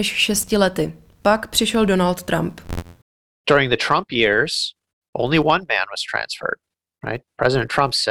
šesti lety. Pak přišel Donald Trump. During the Trump years, only one man was transferred, right? President Trump